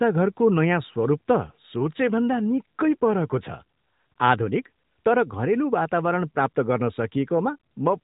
भान्साघरको नयाँ स्वरूप त सोचेभन्दा निकै परको छ, आधुनिक तर घरेलु वातावरण प्राप्त गर्न सकिएकोमा म